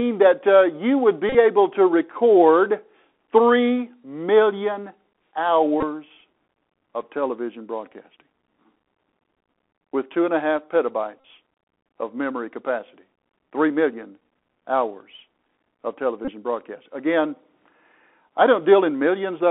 that uh, you would be able to record 3 million hours of television broadcasting with 2.5 petabytes of memory capacity. 3 million hours of television broadcast. Again, I don't deal in millions that